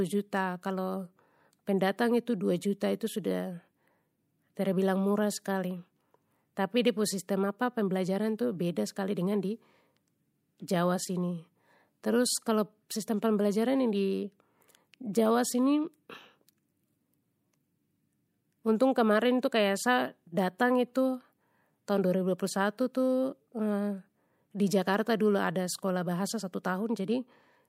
juta kalo pendatang itu dua juta itu sudah, terbilang murah skali. Tapi de pu sistem pembelajaran tu beda skali dengan di jawa sini, terus kalo sistem pembelajaran yang di, jawa sini, untung kemarin tu kaya sa datang itu tahun dua ribu dua puluh satu tu di jakarta dulu ada skolah bahasa satu tahun jadi